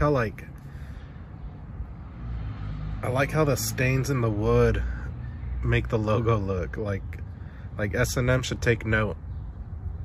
how like, I like how the stains in the wood make the logo look like, like S&M should take note